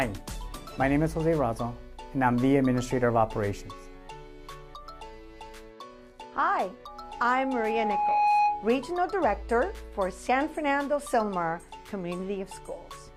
my name is Jose Razo, and I'm the Administrator of Operations. Hi, I'm Maria Nichols, Regional Director for San Fernando Sylmar Community of Schools.